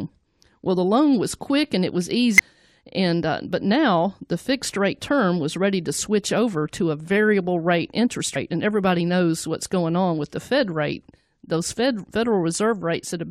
Well, the loan was quick and it was easy, And uh, but now the fixed rate term was ready to switch over to a variable rate interest rate, and everybody knows what's going on with the Fed rate. Those Fed Federal Reserve rates that have